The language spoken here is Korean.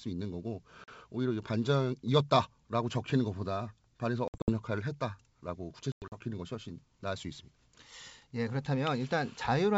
수 있는 거고 오히려 반장이었다라고 적히는 것보다 반에서 어떤 역할을 했다라고 구체적으로 적히는 것이 훨씬 나을 수 있습니다. 예, 그렇다면 일단 자율활동